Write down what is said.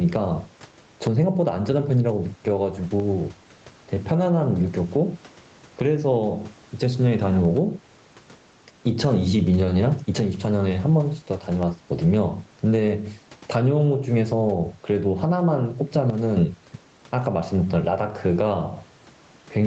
않으니까 전 생각보다 안전한 편이라고 느껴가지고 되게 편안함을 느꼈고 그래서 2010년에 다녀오고 2022년이랑 2024년에 한 번씩 더 다녀왔거든요 근데 다녀온 곳 중에서 그래도 하나만 꼽자면은 아까 말씀드렸던 라다크가